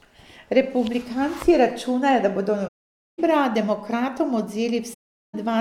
Republikanci računajo, da bodo novembra demokratom odvzeli dva